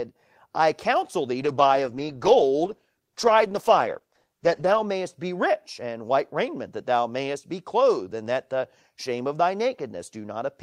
I counsel thee to buy of me gold tried in the fire that thou mayest be rich, and white raiment, that thou mayest be clothed, and that the shame of thy nakedness do not